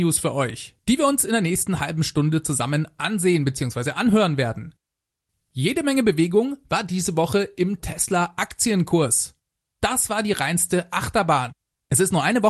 News für euch, die wir uns in der nächsten halben Stunde zusammen ansehen bzw. anhören werden. Jede Menge Bewegung war diese Woche im Tesla Aktienkurs. Das war die reinste Achterbahn. Es ist nur eine